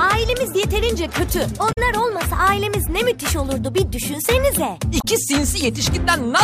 Ailemiz yeterince kötü. Onlar olmasa ailemiz ne müthiş olurdu bir düşünsenize. İki sinsi yetişkinden